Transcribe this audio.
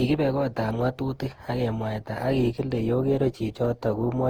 Kikibe kot ab ngatutik. akemwaita ak kikile yekoro chichotok omwochi